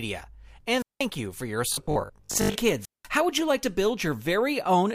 Media and thank you for your support. Say, kids, how would you like to build your very own